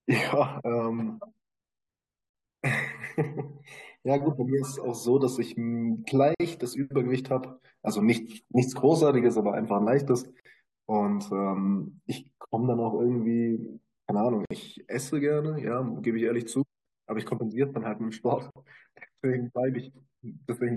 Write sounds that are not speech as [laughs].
Ja, ähm, [laughs] ja gut, bei mir ist es auch so, dass ich mm, leicht das Übergewicht habe. Also nicht, nichts Großartiges, aber einfach ein leichtes. Und ähm, ich komme dann auch irgendwie, keine Ahnung, ich esse gerne, ja, gebe ich ehrlich zu, aber ich kompensiere es dann halt mit dem Sport. Deswegen bleibe ich, deswegen